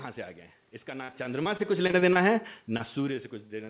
कहाँ से आ गए इसका ना चंद्रमा से कुछ लेने देना है ना सूर्य से कुछ लेने